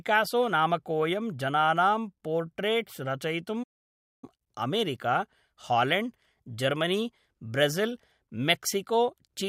Picasso नामकोयं जनानां portraits रचयितुं America, Holland, Germany, Brazil, Mexico,